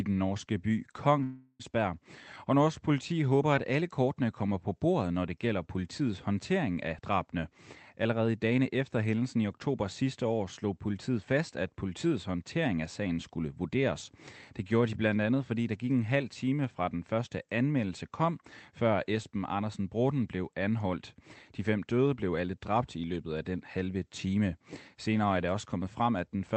den norske by Kongsberg. Og norsk politi håber, at alle kortene kommer på bordet, når det gælder politiets håndtering af drabene. Allerede i dagene efter hændelsen i oktober sidste år slog politiet fast, at politiets håndtering af sagen skulle vurderes. Det gjorde de blandt andet, fordi der gik en halv time fra den første anmeldelse kom, før Esben Andersen Broden blev anholdt. De fem døde blev alle dræbt i løbet af den halve time. Senere er det også kommet frem, at den